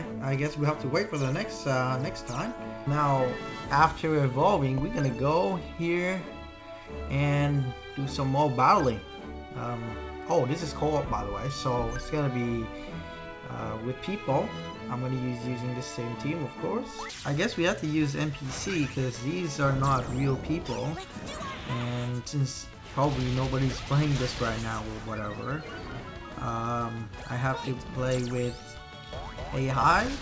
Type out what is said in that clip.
I guess we have to wait for the next uh, next time. Now, after evolving, we're gonna go here and do some more battling. Um, oh, this is co-op by the way, so it's gonna be uh, with people. I'm gonna use using the same team, of course. I guess we have to use NPC because these are not real people, and since probably nobody's playing this right now or whatever, um, I have to play with a high